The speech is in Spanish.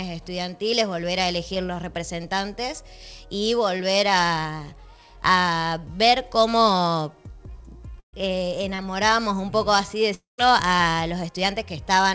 estudiantiles, volver a elegir los representantes y volver a, ver cómo eh, enamoramos, un poco así decirlo, a los estudiantes que estaban